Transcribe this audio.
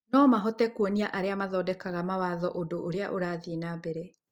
No mahote kuonia arĩa mathondekaga mawatho ũndũ ũrĩa ũrathiĩ na mbere.